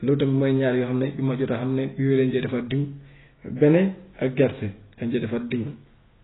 loolu tamit mooy ñaar yoo xam ne yu ma jot a xam ne yooyu dañ dee defar diw, bene ak gerte dañ dee defar diw.